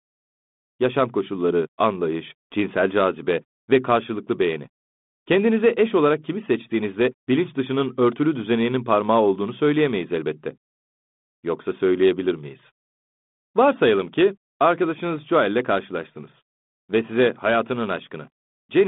Yaşam koşulları, anlayış, cinsel cazibe ve karşılıklı beğeni. Kendinize eş olarak kimi seçtiğinizde bilinç dışının örtülü düzeninin parmağı olduğunu söyleyemeyiz elbette. Yoksa söyleyebilir miyiz? Varsayalım ki arkadaşınız Joel ile karşılaştınız ve size hayatının aşkını, Jenny